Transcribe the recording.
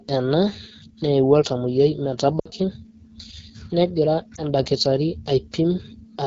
ena, neewuo oltamoyiai metabaki. Negira edakitarii aipim